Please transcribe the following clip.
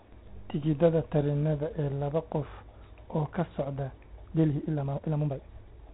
tikidhada tareenada ee laba qof oo ka socda Delhi ilaa Mumbai